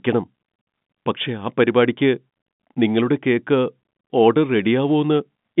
ക്ഷമിക്കണം, പക്ഷേ ആ പരിപാടിക്ക് നിങ്ങളുടെ കേക്ക് ഓഡർ റെഡിയാവോന്ന്